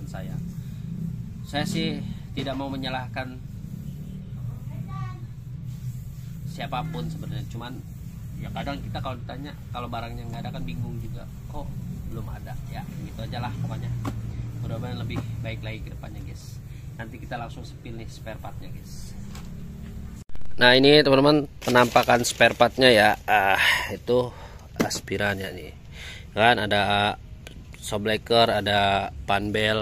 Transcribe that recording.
saya saya sih tidak mau menyalahkan siapapun sebenarnya cuman ya kadang kita kalau ditanya kalau barangnya nggak ada kan bingung juga kok belum ada ya gitu aja lah pokoknya mudah-mudahan lebih baik lagi ke depannya guys nanti kita langsung sepil nih spare partnya guys nah ini teman-teman penampakan spare partnya ya ah itu aspirannya nih kan ada shockbreaker ada panbel